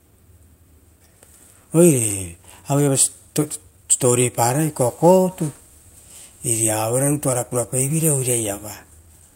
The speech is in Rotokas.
Oire aue ia va siposipo pavoi kokotu iri ia auero rutu pura paivera,